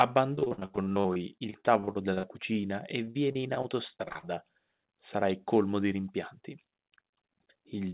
Abbandona con noi il tavolo della cucina e vieni in autostrada. Sarai colmo di rimpianti. Il